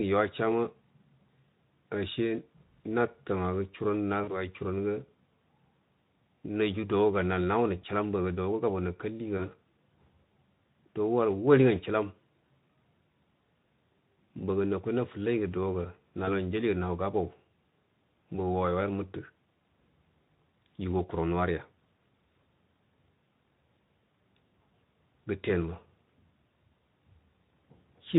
ngə yawachama ashe natumagu shoran narəgəbai churanga naju doga mal naunnu chijan haga dogo gabau nakalliga do wall warigau chilm mbaga nakoi nafullaigga doga nalau njoliga na gabau mbaga wawai wanə wuttu yugo kurau nuwaruya gətten ma kiyan